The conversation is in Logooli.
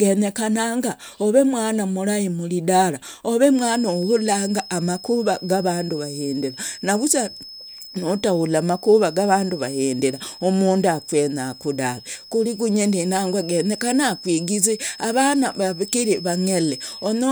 genyekananga ove umwana mrahi mridara ove umwana uhulanga makuva gavandu vahindira, navuza nutahula makuva gavandu vahindira umndu akwenyaku daave, kurigunyandinanga genyekana kwigizi avana vakiri avang'ele onyore